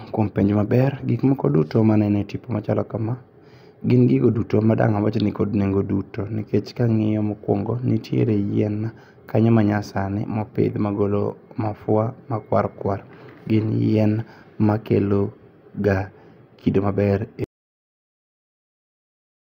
kuom penjo maber. Gikmoko duto manene tipo machalo kamaa gin gigo duto madang' awachni nigi nengo duto nikech kang'iyo mokuongo nitiere yien kanyo manyasani mopidh magolo mafua makwarkwar, gin yien makeloga kido maber e